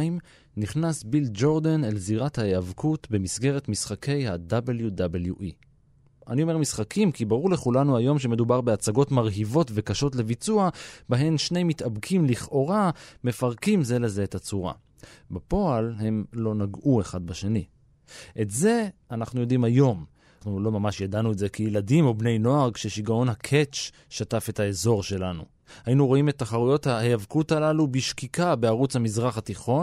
נכנס ביל ג'ורדן אל זירת ההיאבקות במסגרת משחקי ה-WWE. אני אומר משחקים כי ברור לכולנו היום שמדובר בהצגות מרהיבות וקשות לביצוע, בהן שני מתאבקים לכאורה מפרקים זה לזה את הצורה. בפועל הם לא נגעו אחד בשני. את זה אנחנו יודעים היום. אנחנו לא ממש ידענו את זה כילדים או בני נוער כששיגעון הקאץ' שטף את האזור שלנו. היינו רואים את תחרויות ההיאבקות הללו בשקיקה בערוץ המזרח התיכון,